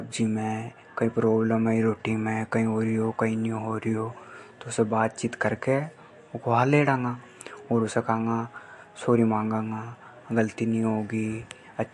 ईमे। उसे बातचीत करके उको हल हेडंगा। उसे केंगा गलती नी होगी आगे से। अच्छों